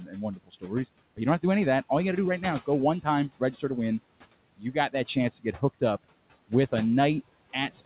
and wonderful stories, but you don't have to do any of that. All you got to do right now, go one time, register to win. You got that chance to get hooked up with a night at